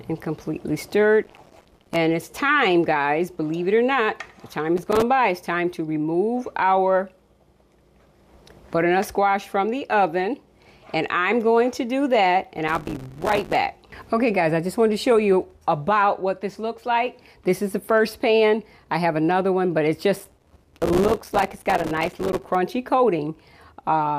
and completely stirred. And it's time, guys, believe it or not, the time has gone by. It's time to remove our butternut squash from the oven. And I'm going to do that and I'll be right back. Okay guys, I just wanted to show you about what this looks like. This is the first pan. I have another one, but it just looks like it's got a nice little crunchy coating. Uh,